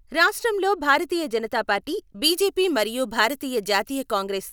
రాష్ట్రంలో Bharatiya Janata party, BJP మరియు భారతీయ జాతీయ కాంగ్రెస్